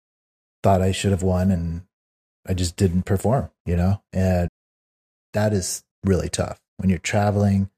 thought I should have won, and I just didn't perform. You know, and that is really tough when you're traveling,